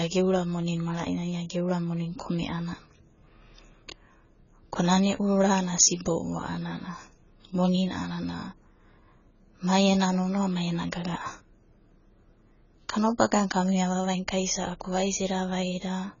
monina mara'inana iada geurava monina kome'anana. Ko nana e'urana sibo'u a'anana mai ena nonoa mai ena gaga'a. Kanobagana kamiava vavaina kaisa'aku ko vaisi da vaida,